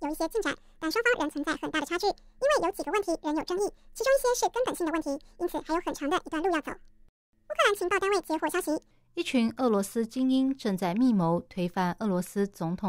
有一些进展，但双方仍存在很大的差距，因为有几个问题仍有争议。其中一些是根本性的问题，因此还有很长的一段路要走。乌克兰情报单位截获消息，一群俄罗斯精英正在密谋推翻俄罗斯总统